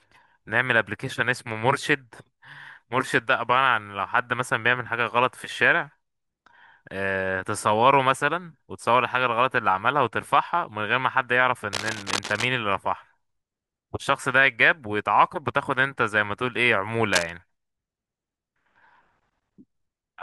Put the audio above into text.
نعمل ابلكيشن اسمه مرشد مرشد ده عباره عن لو حد مثلا بيعمل حاجه غلط في الشارع آه، تصوره مثلا وتصور الحاجة الغلط اللي عملها وترفعها من غير ما حد يعرف ان إن- انت مين اللي رفعها والشخص ده يتجاب ويتعاقب وتاخد انت زي ما تقول ايه عمولة يعني